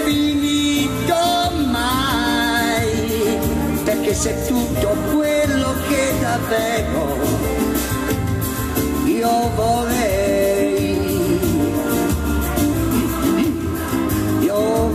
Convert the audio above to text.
finito, che se tutto quello che davvero io vorrei, io